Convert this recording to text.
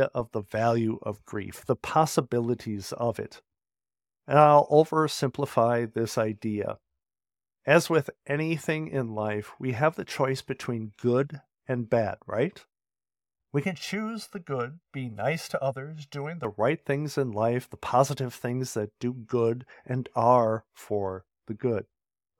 of the value of grief, the possibilities of it. And I'll oversimplify this idea. As with anything in life, we have the choice between good and bad, right? We can choose the good, be nice to others, doing the right things in life, the positive things that do good and are for the good.